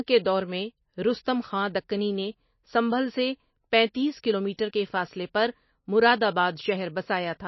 کے دور میں رستم خاں دکنی نے سنبھل سے پینتیس کلومیٹر کے فاصلے پر مرادآباد شہر بسایا